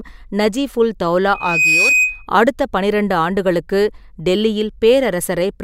நஜிப்-உல்-தௌலா ஆகியோர் அடுத்த பன்னிரெண்டு ஆண்டுகளுக்கு டெல்லியில் பேரரசரைப்